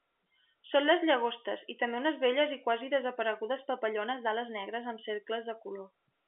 Són les llagostes, i també unes belles i quasi desaparegudes papallones d'ales negres amb cercles de color.